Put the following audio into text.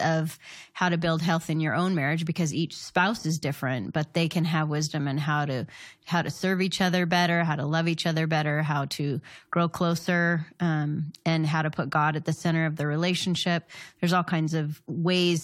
of how to build health in your own marriage because each spouse is different, but they can have wisdom and how to how to serve each other better, how to love each other better, how to grow closer, um, and how to put God at the center of the relationship. There's all kinds of ways